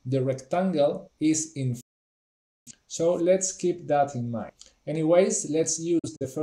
the rectangle is in So let's keep that in mind. Anyways, let's use the